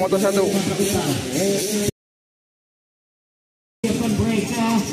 Moto 1 Daya siapkan mereka